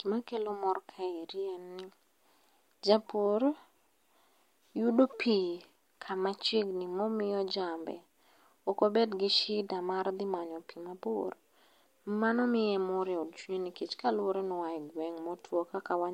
Gima kelo mor kaeri en ni japur yudo pii kama chiegni momiyo jambe ok obed gi shida mar dhi manyo pii mabor, mano miye mor e od chunye nikech kaluore ni oaye gweng motiuo kaka